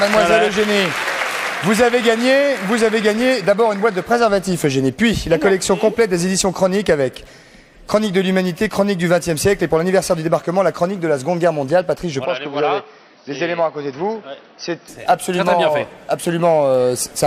mademoiselle Eugénie. Vous avez gagné, vous avez gagné d'abord une boîte de préservatifs, Eugénie, puis la collection complète des éditions chroniques avec Chronique de l'humanité, Chronique du XXe siècle et pour l'anniversaire du débarquement, la Chronique de la Seconde Guerre mondiale. Patrice, je pense que vous avez des éléments à côté de vous. C'est absolument, bien fait. absolument, euh, c'est